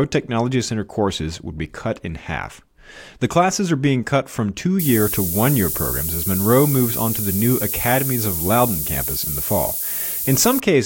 Technology Center courses would be cut in half. The classes are being cut from two year to one year programs as Monroe moves on to the new Academies of Loudoun campus in the fall. In some cases,